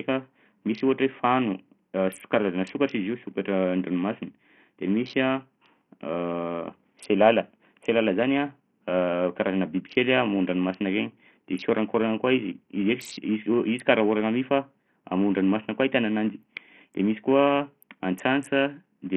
eka: misy ohatra hoe fano so- karazana sokatra izy io, sokatra an-dranomasina; de misy a selala, selala zany a karazana biby kely a amoron-dranomasina akegny, de sy ôrankôragna koa izy, izy eky s- izy ô- izy karaha ôragna mi fa amoron-dranomasina koa ahitana ananjy. De misy koa antsantsa, de